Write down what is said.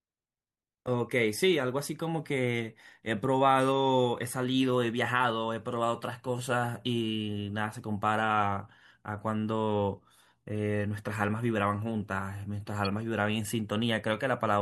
Ok, sí, algo así como que he probado, he salido, he viajado, he probado otras cosas y nada se compara a cuando eh, nuestras almas vibraban juntas, nuestras almas vibraban en sintonía. Creo que la palabra